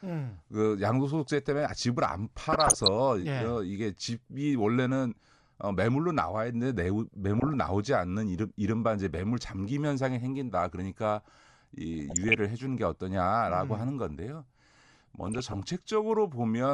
음. 그 양도소득세 때문에 집을 안 팔아서 예. 어, 이게 집이 원래는 어, 매물로 나와 있는데 내 매물로 나오지 않는 이름, 이른바 이제 매물 잠김 현상이 생긴다. 그러니까 이 유예를 해주는 게 어떠냐라고 음. 하는 건데요. 먼저 정책적으로 보면